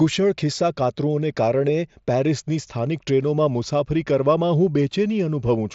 કુશળ ખિસ્સાકાતરુંઓના કારણે પેરિસની સ્થાનિક ટ્રેનોમાં મુસાફરી કરવામાં હું બેચેની અનુભવું